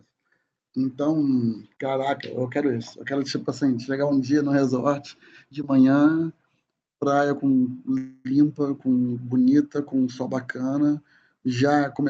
Então, caraca, eu quero isso. Eu quero, tipo assim, chegar um dia no resort de manhã, praia com limpa, com bonita, com um sol bacana. Já começa.